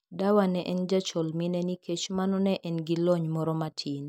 "Dawa ne en jachol mine nikech mano ne an gi lony moro matin,"